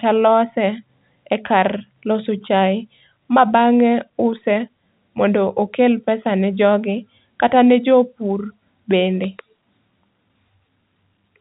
lose ekar loso chai ma bange use mondo okel pesa ne jogi kata ne jopur bende